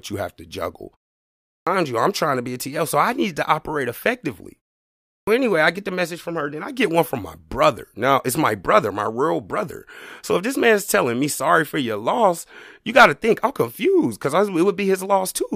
you have to juggle. mind you, I'm trying to be a TL, so I need to operate effectively. anyway, I get the message from her, then I get one from my brother. Now, it's my brother, my real brother. So if this man's telling me sorry for your loss, you got to think I'm confused because it would be his loss too.